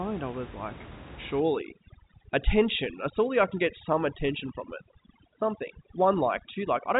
mind I was like, surely attention. I uh, solely I can get some attention from it. Something. One like, two like. I don't